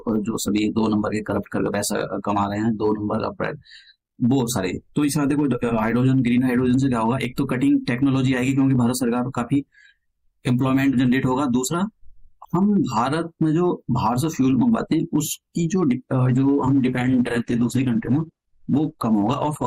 जो सभी दो नंबर के करप्ट करके पैसा कमा रहे हैं दो नंबर अपराध बहुत सारे तो इस देखो हाइड्रोजन ग्रीन हाइड्रोजन से क्या होगा एक तो कटिंग टेक्नोलॉजी आएगी क्योंकि भारत सरकार काफी एम्प्लॉयमेंट जनरेट होगा दूसरा हम भारत में जो बाहर से फ्यूल मंगवाते हैं उसकी जो जो हम डिपेंड रहते हैं दूसरी कंट्री में वो कम होगा और